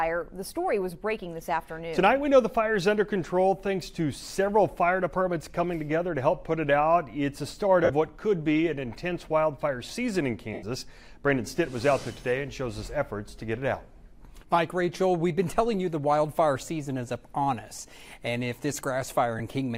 fire. The story was breaking this afternoon. Tonight we know the fire is under control thanks to several fire departments coming together to help put it out. It's a start of what could be an intense wildfire season in Kansas. Brandon Stitt was out there today and shows us efforts to get it out. Mike, Rachel, we've been telling you the wildfire season is upon us. And if this grass fire in Kingman